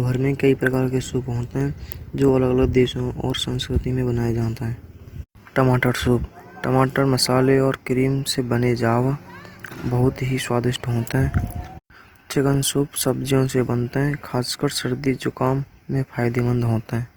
भर में कई प्रकार के सुकून होता है, जो अलग-अलग देशों और संस्कृति में बनाए जाता है। टमाटर, सूप, टमाटर मसाले और क्रीम से बने जाओ बहुत ही स्वादिष्ट होता है। जगन सूप सब्जियों से बनता है, खासकर सर्दी जुकाम अपने फायदे मंद होता है।